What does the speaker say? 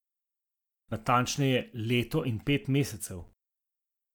Natančneje, leto in pet mesecev.